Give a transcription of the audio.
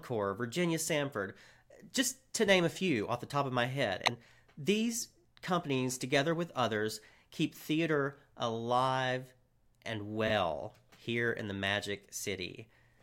Encore, Virginia Samford, just to name a few off the top of my head. And these companies, together with others, keep theater alive and well here in the Magic City.